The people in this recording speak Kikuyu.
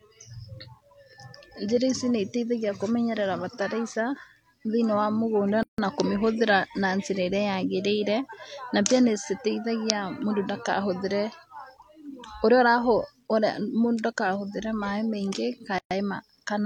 Njĩra ici nĩ iteithagia kũmenyerera bataraica thĩiniĩ wa mũgũnda na kũmĩhũthĩra na njĩra ĩrĩa yagĩrĩire. Na tena nĩ citeithagia mũndũ ndakahũthĩre, ũrĩa ũrahũthĩra mũndũ ndakahũthĩre maaĩ maingĩ kana